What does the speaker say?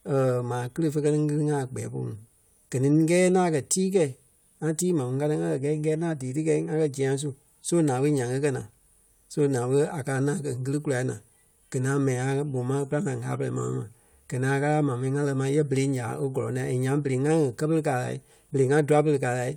maa kili fé kɛ́ ní ŋili-ŋa a kpɛɛ polu. Gɛ ni ŋ́gɛɛ ŋaŋ kɛ̀ tii kɛi ŋá tii maa ŋuŋ ka ti ŋa kɛ́ gɛ̂i ŋ́gɛɛ ŋaŋ díi ti kɛi ŋa kɛ́ Zeasue. So naa ɓé nyaŋ í kɛ́ naa. So naa ɓe a kaa ŋaŋ ŋili kula naa gɛ ŋaŋ mɛni ŋai ŋí ɓó ma e pîlaŋ la ŋâla pɛrɛ maa mɛni ma. Gɛ́ ŋaŋ Ɣâla maa mɛni ŋaa lɛ́ ma yɛ berei nyaa e gɔlɔŋ la and nyaŋ berei ŋa ŋá kɛ pere káa lai, berei ŋá dûa-pere káa lai.